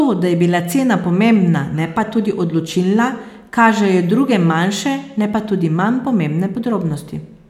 da je bila cena pomembna, ne pa tudi odločilna, kažejo druge manjše, ne pa tudi manj pomembne podrobnosti.